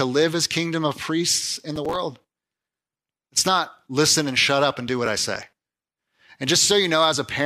live as kingdom of priests in the world? It's not listen and shut up and do what I say. And just so you know, as a parent,